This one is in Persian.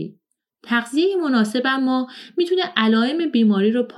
ای. تغذیه مناسب اما میتونه علائم بیماری رو